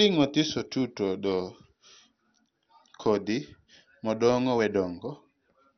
mathiso two to thoo to kodhi modongo wee dongo.